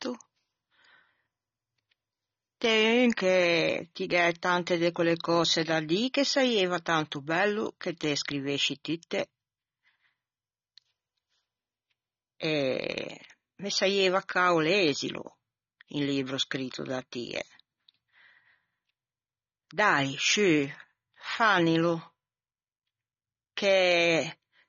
T'ê un che ti gh'æ tante de quelle cöse da dî che saieiva tanto bello che ti ê scrivesci tutte e, me saieiva cao lezilo un libbro scrito da tie. Dai sciù fannilo, che